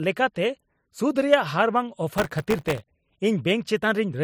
ᱞᱮᱠᱟᱛᱮ ᱥᱩᱫᱷ ᱨᱮᱭᱟᱜ ᱦᱟᱨ ᱵᱟᱝ ᱚᱯᱷᱟᱨ ᱠᱷᱟᱹᱛᱤᱨ ᱛᱮ ᱤᱧ ᱵᱮᱹᱝᱠ ᱪᱮᱛᱟᱱ ᱨᱤᱧ